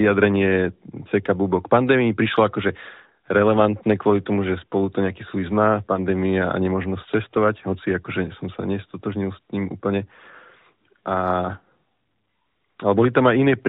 vyjadrenie CK Bubo k pandémii prišlo akože relevantné kvôli tomu, že spolu to nejaký súvis má, pandémia a nemožnosť cestovať, hoci akože som sa nestotožnil s ním úplne. A, ale boli tam aj iné